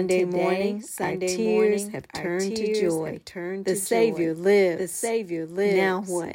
today, Sunday morning, our tears have turned to joy. The Savior lives.